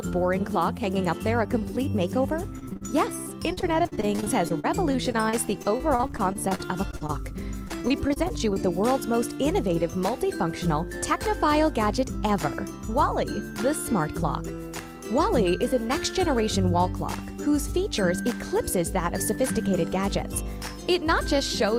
boring clock hanging up there a complete makeover? Yes, Internet of Things has revolutionized the overall concept of a clock we present you with the world's most innovative multifunctional technophile gadget ever Walley, the smart clock. Walley is a next-generation wall clock whose features eclipses that of sophisticated gadgets. It not just shows